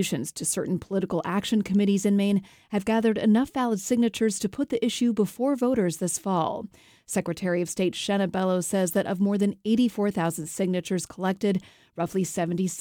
to certain political action committees in Maine have gathered enough valid signatures to put the issue before voters this fall. Secretary of State Shenna Bellow says that of more than 84,000 signatures collected, roughly